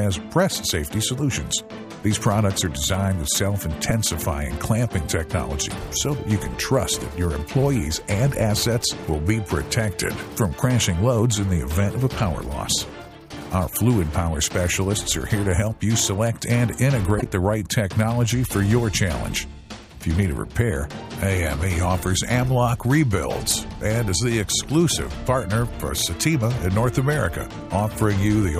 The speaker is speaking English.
as press safety solutions. These products are designed with self-intensifying clamping technology so that you can trust that your employees and assets will be protected from crashing loads in the event of a power loss. Our fluid power specialists are here to help you select and integrate the right technology for your challenge. If you need a repair, AME offers AMLOK Rebuilds and is the exclusive partner for SITEMA in North America, offering you the